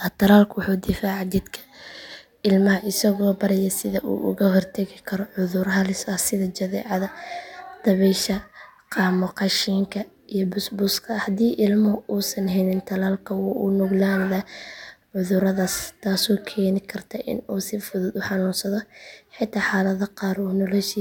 ah tallaalku wuxuu difaacaa jidhka ilmaha isagoo baraya sida uu uga hortagi karo cudurro halis ah sida jadeecada dabaysha qaamoqashiinka iyo busbuska haddii ilmuhu uusan helin tallaal wuu u nuglaadaa cudurradaas taasoo keeni karta in uu si fudud u xanuunsado xitaa xaalado qaar uu noloshiisa